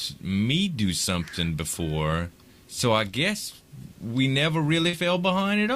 me do something before. So I guess we never really fell behind at